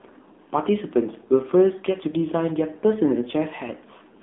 participants will first get to design their personal chef hats